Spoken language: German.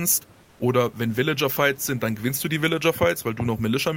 kannst oder wenn Villager-Fights sind, dann gewinnst du die Villager-Fights, weil du noch Militia